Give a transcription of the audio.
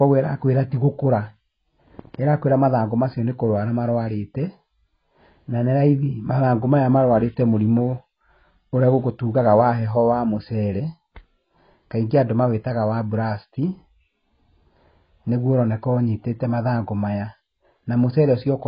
Koguo ĩrakwĩra ti gũkũra. Ĩrakwĩra mathangũ macio nĩ kũrũara marwarĩte, na nĩ raithi mathangũ maya marwarĩte mũrimũ ũrĩa gũkũ tugaga wa heho wa mũcere. Kaingĩ andũ mawĩtaga wa blast. Niguo ũroneka ũnyitĩte mathangũ maya. Na mũcere ũcio